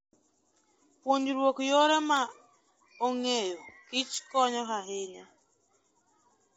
Puonjruok yore ma ong'eyo kich konyo ahinya.